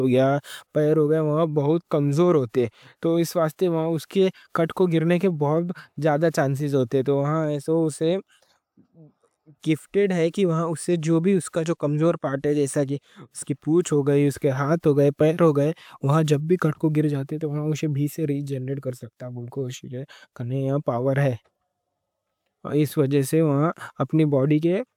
ہوگیا، پیر ہوگیا، وہ بہت کمزور رہتے۔ تو اس واسطے ان کے کٹ کوں گرنے کے بہت زیادہ چانسز رہتے۔ تو وہ ایسے گفٹڈ ہے کہ اس کا جو بھی کمزور پارٹ ہے، جیسے کہ اس کی پونچھ ہوگئی، اس کے ہاتھ ہوگئے، پیر ہوگئے، وہ جب بھی کٹ کوں گر جاتے تو وہ اُسے بھی ری جنریٹ کر سکتا۔ کِنّی پاور ہے، اس وجہ سے وہ اپنی باڈی کے